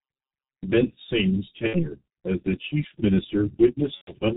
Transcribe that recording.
Beant Singh's tenure as the chief minister witnessed